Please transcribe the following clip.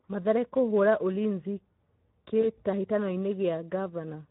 Mathare kũhũra Ulinzi Kĩ hĩ tahĩ tanoinĩ gĩ a Ngavana